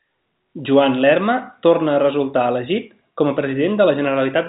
Joan Lerma torna a resultar elegit com a President de la Generalitat